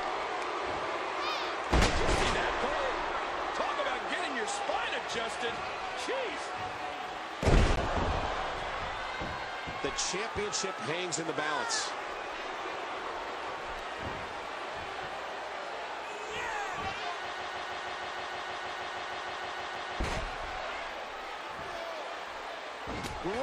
Did you see that play? Talk about getting your spine adjusted. Jeez. The championship hangs in the balance.